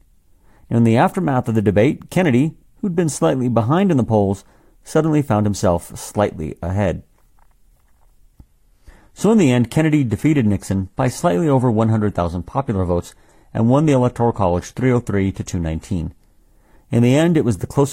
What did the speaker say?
In the aftermath of the debate, Kennedy, who'd been slightly behind in the polls, suddenly found himself slightly ahead. So, in the end, Kennedy defeated Nixon by slightly over 100,000 popular votes and won the Electoral College 303 to 219. In the end, it was the closest